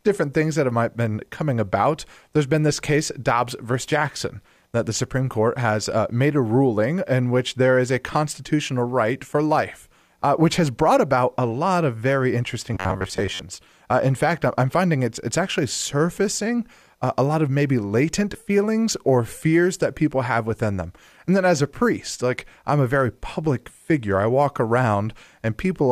different things that have might been coming about, there's been this case Dobbs versus Jackson that the Supreme Court has uh, made a ruling in which there is a constitutional right for life uh, which has brought about a lot of very interesting conversations. Uh, in fact, I'm finding it's it's actually surfacing uh, a lot of maybe latent feelings or fears that people have within them. And then as a priest, like I'm a very public figure. I walk around, and people